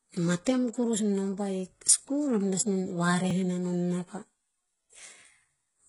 Mah tem kurus be nom vahik sikur nom to nes no, vareh ne nah pah